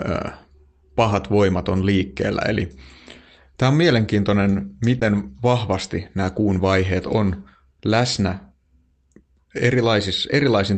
ö, pahat voimat on liikkeellä. Eli tämä on mielenkiintoinen, miten vahvasti nämä kuun vaiheet on läsnä erilaisis, erilaisin